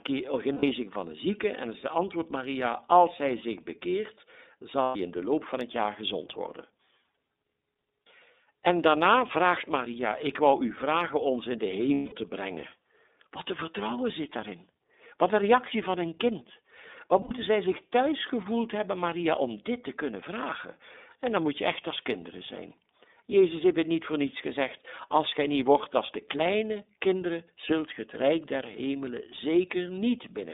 de genezing van de zieke, en ze de antwoord Maria: Als hij zich bekeert, zal in de loop van het jaar gezond worden. En daarna vraagt Maria: Ik wou u vragen ons in de hemel te brengen. Wat een vertrouwen zit daarin. Wat een reactie van een kind. Wat moeten zij zich thuis gevoeld hebben, Maria, om dit te kunnen vragen? En dan moet je echt als kinderen zijn. Jezus heeft het niet voor niets gezegd: Als gij niet wordt als de kleine kinderen, zult ge het rijk der hemelen zeker niet